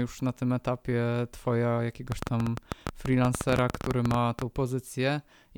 już na tym etapie twoja jakiegoś tam freelancera, który ma tą pozycję i